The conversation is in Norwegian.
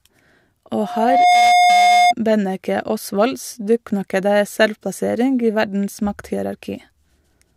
Og her rakner Benneche Osvolds dukknakkede selvplassering i verdens makthierarki.